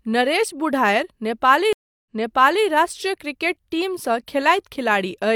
नरेश बुढाऐर नेपाली राष्ट्रिय क्रिकेट टिमसँ खेलैत खेलाड़ी